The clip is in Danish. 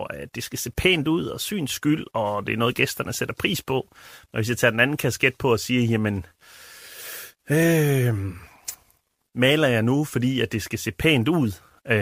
at det skal se pænt ud og syns skyld, og det er noget, gæsterne sætter pris på. Og hvis jeg tager den anden kasket på og siger, jamen, øh, maler jeg nu, fordi at det skal se pænt ud,